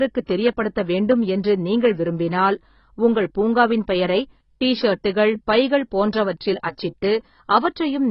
பிறருக்குத் தெரியப்படுத்த வேண்டும் என்று நீங்கள் விரும்பினால், உங்கள் பூங்காவின் பெயரை டி-ஷேட்டுகள், பைகள் போன்றவற்றில் அச்சிட்டு அவற்றையும்